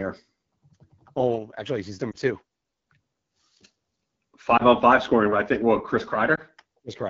Oh, actually, he's number 2 five on five scoring. I think well, Chris Kreider. Chris Kreider.